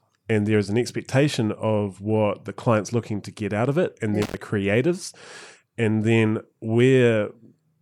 and there is an expectation of what the client's looking to get out of it, and yeah. creatives, and then we're